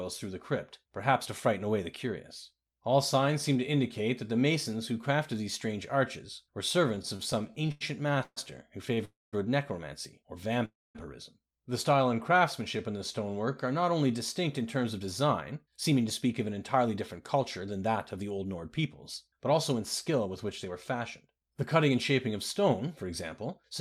through the crypt, perhaps to frighten away the curious. All signs seem to indicate that the masons who crafted these strange arches were servants of some ancient master who favored necromancy or vampirism. The style and craftsmanship in the stonework are not only distinct in terms of design, seeming to speak of an entirely different culture than that of the Old Nord peoples, but also in skill with which they were fashioned. The cutting and shaping of stone, for example,